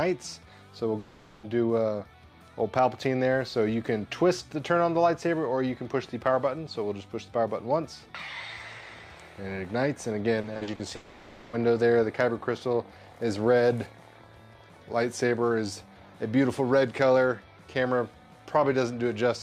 ignites so we'll and do uh, old Palpatine there. So you can twist to turn on the lightsaber or you can push the power button. So we'll just push the power button once and it ignites. And again, as you can see window there, the kyber crystal is red. Lightsaber is a beautiful red color. Camera probably doesn't do it justice,